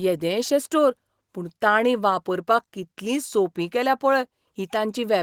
येदेशें स्टोर, पूण तांणी वापरपाक कितली सोंपी केल्या पळय ही तांची